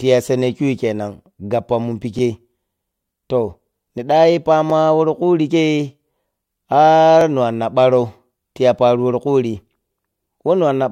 tiya sene kyuyi kenan gapyannum pikkye to ni da yip ama wor khuri kyeyi har ni wanna ɓarow ti yen pari wor khuriyi har ni wanna